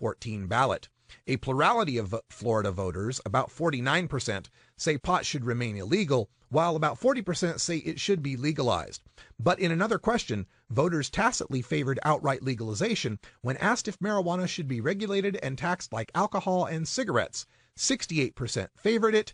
2014 ballot. A plurality of Florida voters, about 49%, say pot should remain illegal, while about 40% say it should be legalized. But in another question, voters tacitly favored outright legalization when asked if marijuana should be regulated and taxed like alcohol and cigarettes. 68% favored it